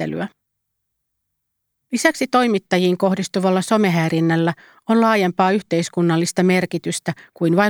Lisäksi toimittajiin kohdistuvalla somehäirinnällä on laajempaa yhteiskunnallista merkitystä kuin vain